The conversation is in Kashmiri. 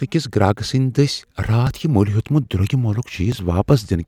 اكِس گراكہٕ سندِ دسۍ راتھٕیہ مٔلۍ ہیوتمٗت دروگہِ مۄلک چیز واپس دِنہٕ